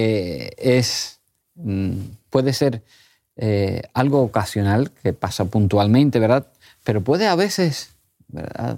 Eh, es, mm, puede ser eh, algo ocasional que pasa puntualmente, ¿verdad? Pero puede a veces, ¿verdad?